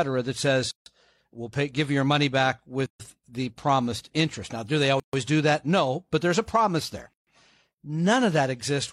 that says we'll pay, give you your money back with the promised interest. Now, do they always do that? No, but there's a promise there. None of that exists